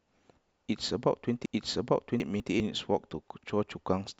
it's about twenty eight minutes' walk to Choa Chu Kang Street